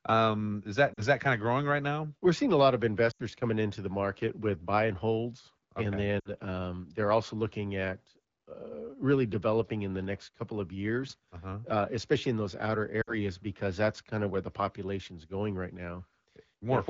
Um, is that is that kind of growing right now? We're seeing a lot of investors coming into the market with buy and holds, okay. and then um, they're also looking at really developing in the next couple of years, uh-huh. uh, especially in those outer areas, because that's kind of where the population's going right now. More yeah.